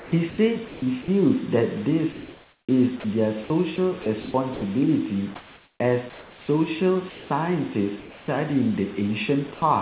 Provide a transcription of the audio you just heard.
he said he feels that this is their social responsibility as social scientists studying the ancient past